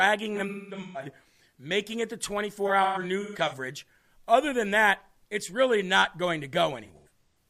dragging them through the mud, making it the 24 hour news coverage. Other than that, it's really not going to go anywhere.